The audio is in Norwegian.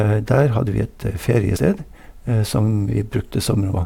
Der hadde vi et feriested som vi brukte somrene på.